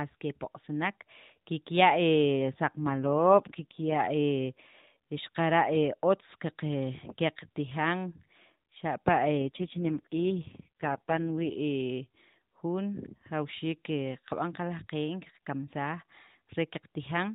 qas kepoq'sinek, kikya' he saqaloob', kikya' he xaqara' he otz qaqe qeqtijan, xapa' he chich nemq'iij kapan wii' he jun, jawxiik ke qab'an qaj laj qeen, qaqkamsaj re qaqtijan